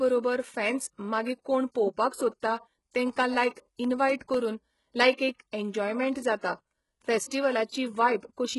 बरोबर फँन्स मागी कोण पोवपाक सोदता तेंकां लायक इनवायट करून लायक एक एनजॉयमेंट जाता फॅस्टीवलाची वायब कोशी